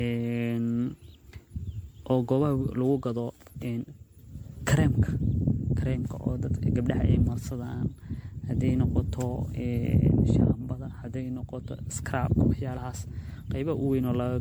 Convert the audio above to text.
lagu gado kareemka oo gabdaha aay gadaan saas